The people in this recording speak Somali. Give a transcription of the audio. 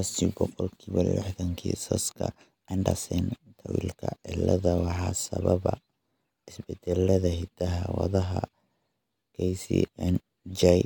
Qiyaastii boqolkibo lixdhaan kiisaska Andersen Tawilka ciladha waxaa sababa isbeddellada hidda-wadaha KCNJ2.